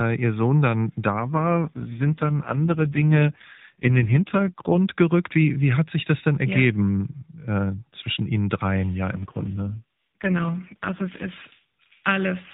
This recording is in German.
äh, ihr Sohn dann da war, sind dann andere Dinge in den Hintergrund gerückt. Wie, wie hat sich das dann ergeben ja. äh, zwischen Ihnen dreien ja im Grunde? Genau, also es ist alles